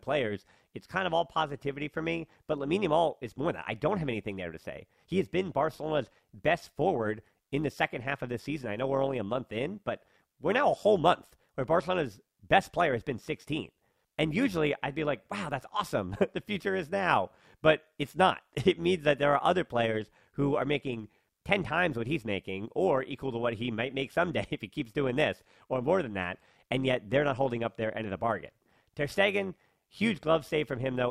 players, it's kind of all positivity for me. But Lamine Yamal is more than that. I don't have anything there to say. He has been Barcelona's best forward in the second half of the season. I know we're only a month in, but we're now a whole month where Barcelona's best player has been 16. And usually I'd be like, wow, that's awesome. the future is now. But it's not. It means that there are other players who are making 10 times what he's making or equal to what he might make someday if he keeps doing this or more than that. And yet they're not holding up their end of the bargain. Ter Stegen, huge glove save from him though,